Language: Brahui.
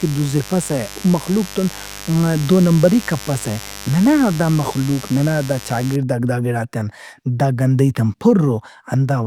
ئے دزپسہ، او مخلوق تُن دونمبری کپسہ۔ ننا دا مخلوق ننا چاگڑداک دا گڑاتے ان، دا گندئیتے ان پُر او۔ ہندا